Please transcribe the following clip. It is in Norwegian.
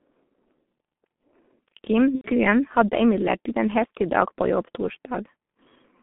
Kim Nguyen hadde imidlertid en heftig dag på jobb torsdag.